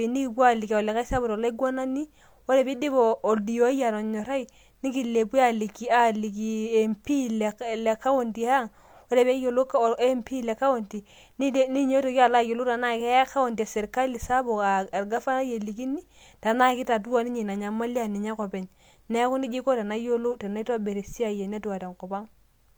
nikipuo aaliki olikae sapuk tolaingwanani, ore piidip oldiooi atonyorai , nikilepie aliki aliki mp le county ang, ore pee eyiolou mp le county nite neitoki alo ayiolou tenaa keya county e sirkali sapuk aa orgafanai elikini, tenaa kitatua ninye ina ina nyamali aa ninye ake openy . niaku nejia aiko tenayiolu tenaitobir esiai e network te nkopang.